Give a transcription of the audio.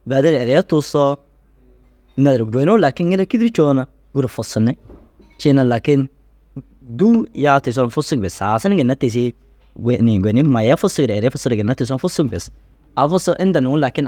baadin yaliya tuusoo naazire donuu lakin ŋila dîdiri coona gûr fusunni. Ciina lakin dûu yaa tiisoo na fusug bes. Saaasin ginna tiisii ge inii gonii mayai fusugire erei fusugire ginna tiisoo na fusug bes. Au fusoo inta nuŋu lakin